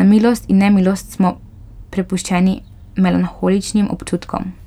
milost in nemilost smo prepuščeni melanholičnim občutkom.